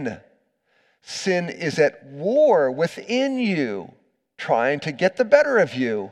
Sin is at war within you, trying to get the better of you.